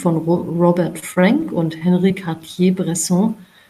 von Robert Frank und Henri Cartier-Bresson